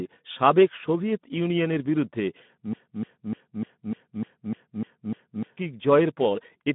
সাবেক সোভিয়েত ইউনিয়নের বিরুদ্ধে অলৌকিক’ জয়ের পর